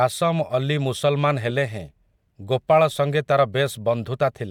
କାଶମ ଅଲୀ ମୁସଲମାନ୍ ହେଲେ ହେଁ ଗୋପାଳ ସଙ୍ଗେ ତାର ବେଶ୍ ବନ୍ଧୁତା ଥିଲା